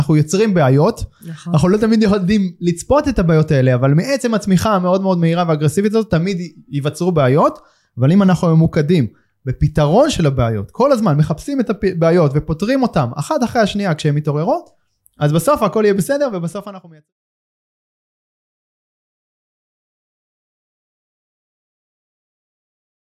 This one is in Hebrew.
יוצרים בעיות, נכון. אנחנו לא תמיד יודעים לצפות את הבעיות האלה, אבל מעצם הצמיחה המאוד מאוד מהירה ואגרסיבית הזאת, תמיד ייווצרו בעיות, אבל אם אנחנו ממוקדים בפתרון של הבעיות, כל הזמן מחפשים את הבעיות ופותרים אותן אחת אחרי השנייה כשהן מתעוררות, אז בסוף הכל יהיה בסדר, ובסוף אנחנו מייצרים פה משהו שהוא גם מדהים וגם יכול לרוץ אה, באופן חלק ושוטף. מרגישה את זה?